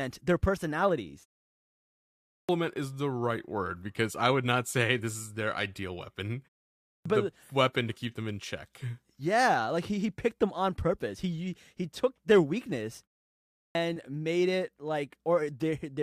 their personalities. Complement is the right word because I would not say this is their ideal weapon. but weapon to keep them in check. Yeah, like he, he picked them on purpose. He he took their weakness and made it like or their